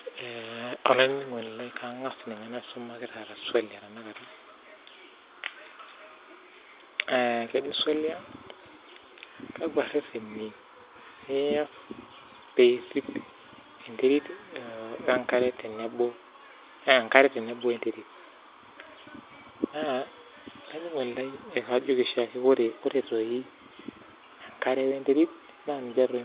taa olaininingoni naa kaangas aisumaki swali naa kejo kakua rreteni ias pee irrip enkare tenebo enterit naa ore ekiyiolo pookin aajo ninche